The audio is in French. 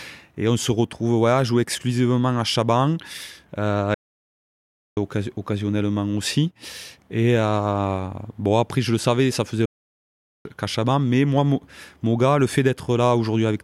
Et on se retrouve voilà, à jouer exclusivement à Chaban euh, occasionnellement aussi. Et euh, bon, après, je le savais, ça faisait qu'à Chaban. Mais moi, Moga, le fait d'être là aujourd'hui avec